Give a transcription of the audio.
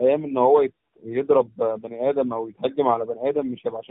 الايام ان هو يت- يضرب بني ادم او يتهجم على بني ادم مش هيبقى عشان